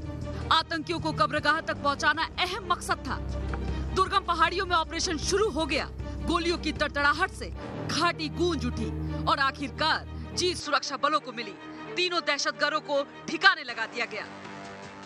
आतंकियों को कब्रगाह तक पहुंचाना अहम मकसद था दुर्गम पहाड़ियों में ऑपरेशन शुरू हो गया गोलियों की तड़तड़ाहट से घाटी गूंज उठी और आखिरकार जीत सुरक्षा बलों को मिली तीनों दहशतगरों को ठिकाने लगा दिया गया